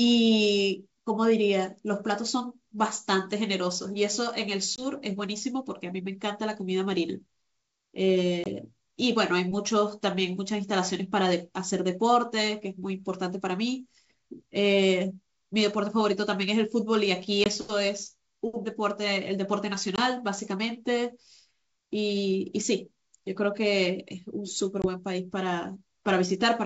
y, como diría, los platos son bastante generosos. Y eso en el sur es buenísimo porque a mí me encanta la comida marina. Eh, y bueno, hay muchos, también muchas instalaciones para de- hacer deporte, que es muy importante para mí. Eh, mi deporte favorito también es el fútbol y aquí eso es un deporte, el deporte nacional, básicamente. Y, y sí, yo creo que es un súper buen país para, para visitar, para